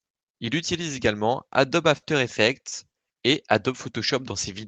Il utilise également Adobe After Effects et Adobe Photoshop dans ses